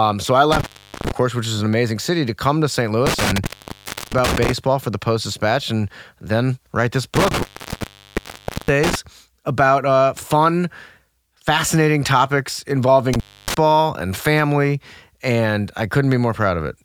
so I left course, which is an amazing city, to come to St. Louis baseball for the Post Dispatch, and then write this book, about uh, fun, fascinating topics involving baseball and family. And I couldn't be more proud of it.